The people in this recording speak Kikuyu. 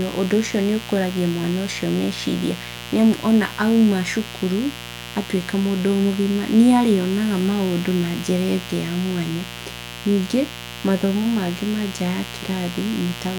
ũndũ ũcio nĩũkũragia mwana ũcio meciria, nĩamu ona auma cukuru, atuĩka mũndũ mũgima nĩarĩonaga maũndũ na njĩra ingĩ yamwanya. Ningĩ mathomo mangĩ ma nja ya kĩrathi,